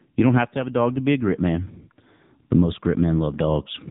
You don't have to have a dog to be a grit man, but most grit men love dogs.